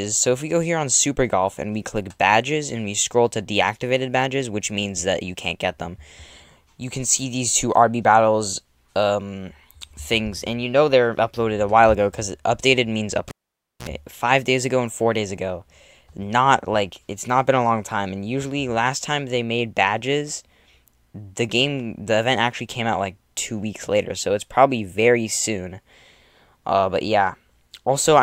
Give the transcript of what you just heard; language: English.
So if we go here on Super Golf and we click badges and we scroll to deactivated badges, which means that you can't get them, you can see these two RB battles um, things, and you know they're uploaded a while ago because updated means uploaded. way, five days ago and four days ago, not like it's not been a long time. And usually, last time they made badges the game, the event actually came out like two weeks later, so it's probably very soon. Uh, but yeah. Also, I'm